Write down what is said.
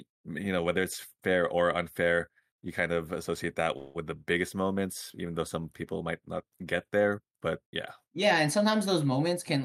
you know whether it's fair or unfair you kind of associate that with the biggest moments even though some people might not get there but yeah yeah and sometimes those moments can